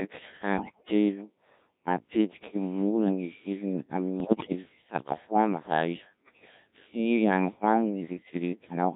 hany telo hita matetiky mora gny viliny amy gny hotely fisakafoana va iha? Firy agny ho agny gn'eritseretinao